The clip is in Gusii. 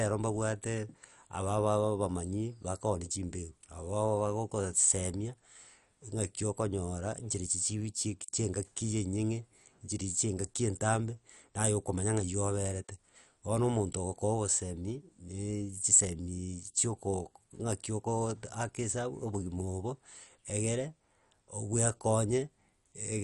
rero mbabwateee aba aba abamanyi, bakoonia chimbegu. Abo abo bagokosemia ng'aki okonyora nchirichi chiwi chiek chia eng'aki enyeng'e, nchiri chia engaki entambe, naye okomanya ng'ai oberete. Bono omonto ogokoa obosemi, naaaa chisemiii chiokok ng'aki okoaka esabu obogima obo egere oo bwekonye,